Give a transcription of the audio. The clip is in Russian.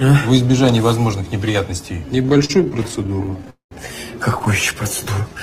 а? в избежание возможных неприятностей, небольшую процедуру. Какую еще процедуру?